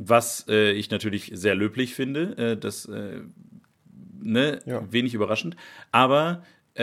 was äh, ich natürlich sehr löblich finde. Äh, das äh, ne? ja. wenig überraschend. Aber